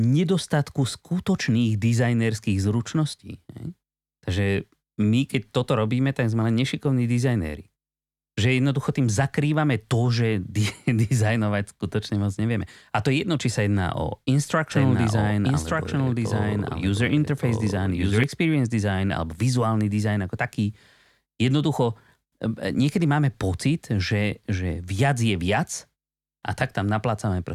nedostatku skutočných dizajnerských zručností. Ne? Takže my, keď toto robíme, tak sme len nešikovní dizajnéri. Že jednoducho tým zakrývame to, že di- dizajnovať skutočne moc nevieme. A to je jedno, či sa jedná o instructional design, alebo je to user interface design, user experience design, alebo vizuálny design ako taký. Jednoducho Ehm, niekedy máme pocit, že, že viac je viac a tak tam naplácame